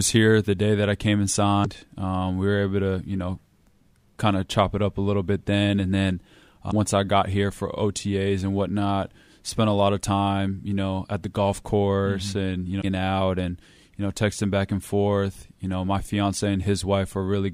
was here the day that I came and signed. Um, we were able to you know kind of chop it up a little bit then, and then once I got here for OTAs and whatnot spent a lot of time, you know, at the golf course mm-hmm. and you hanging out and you know texting back and forth. You know, my fiance and his wife are really